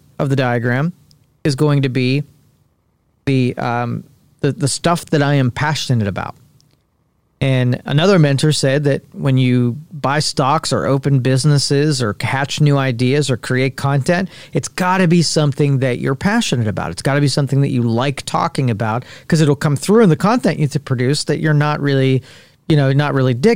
of the diagram is going to be the um, the the stuff that I am passionate about. And another mentor said that when you buy stocks or open businesses or catch new ideas or create content, it's got to be something that you're passionate about. It's got to be something that you like talking about because it'll come through in the content you produce that you're not really, you know, not really digging